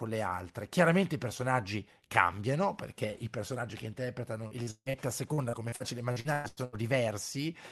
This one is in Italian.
con le altre. Chiaramente i personaggi cambiano perché i personaggi che interpretano Elisabetta II, come è facile immaginare, sono diversi